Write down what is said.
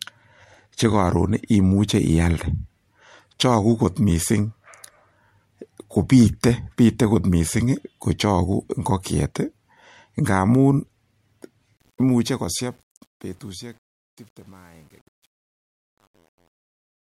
che karun imuche ialde. Chagu kot mising kopite, pite kot mising ii kochogu ingokiet ii ngamun imuche kosiep betusiek tiptem ak agenge kityo ak kogeny.